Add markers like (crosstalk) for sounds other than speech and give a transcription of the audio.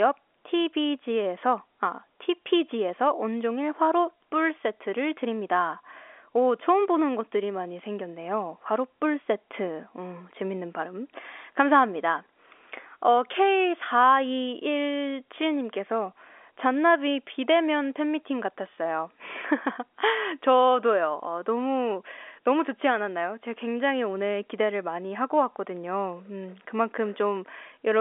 기업 TBG에서 아, TPG에서 온종일 화로 뿔 세트를 드립니다. 오, 처음 보는 것들이 많이 생겼네요. 화로 뿔 세트. 음, 재밌는 발음. 감사합니다. 어, K4217님께서 잔나비 비대면 팬미팅 같았어요. (laughs) 저도요. 어, 너무, 너무 좋지 않았나요? 제가 굉장히 오늘 기대를 많이 하고 왔거든요. 음, 그만큼 좀